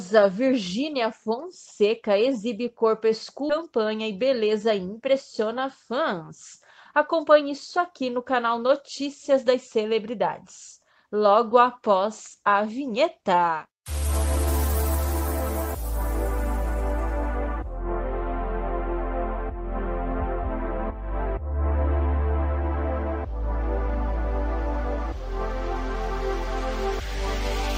Virgínia Fonseca exibe corpo escultural campanha e beleza impressiona fãs. Acompanhe isso aqui no canal Notícias das Celebridades, logo após a vinheta.